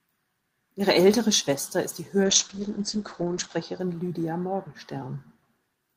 Ihre ältere Schwester ist die Hörspiel- und Synchronsprecherin Lydia Morgenstern.